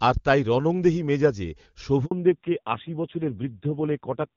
আর তাই রণংদেহী মেজাজে শোভনদেবকে'আশি বছরের বৃদ্ধ' বলে কটাক্ষ